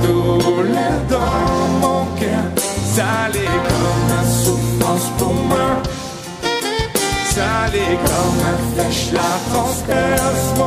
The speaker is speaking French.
douleur dans mon cœur, ça comme un souffrance Salé comme un flèche, la transperce